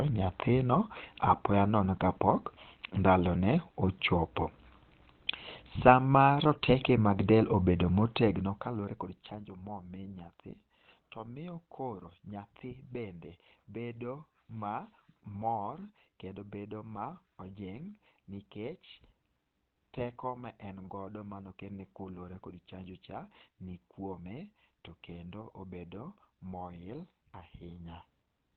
nyathino apoya nono kapok ndalone ochopo. Sama roteke mag del obedo motegno kaluwore kod chanjo momi nyathi, to miyo koro nyathi bende bedo mamor kendo bedo ma ojing' nikech teko ma en godo mane okelne kaluwore kod chanjo cha nikuome to kendo obedo moil ahinya.